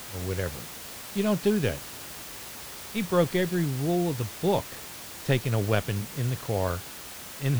or whatever. You don't do that. He broke every rule of the book, taking a weapon in the car, in